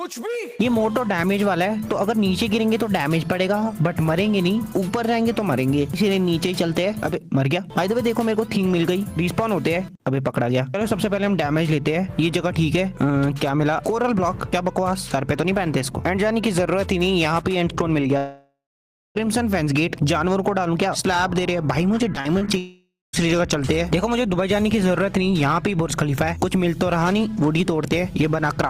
कुछ भी ये मोटो डैमेज वाला है तो अगर नीचे गिरेंगे तो डैमेज पड़ेगा बट मरेंगे नहीं ऊपर रहेंगे तो मरेंगे इसीलिए नीचे ही चलते हैं अबे मर गया भाई दबे देखो मेरे को थीम मिल गई रिस्पॉन होते है अभी पकड़ा गया चलो सबसे पहले हम डैमेज लेते हैं ये जगह ठीक है आ, क्या मिला कोरल ब्लॉक क्या बकवास सर पे तो नहीं पहनते इसको एंड जाने की जरूरत ही नहीं यहाँ पे एंड मिल गया क्रिम्सन फेंस गेट जानवर को डालू क्या स्लैब दे रहे हैं भाई मुझे डायमंड चाहिए जगह चलते हैं देखो मुझे दुबई जाने की जरूरत नहीं यहाँ पे बुर्ज खलीफा है कुछ मिल तो रहा नहीं वुड ही तोड़ते हैं ये बना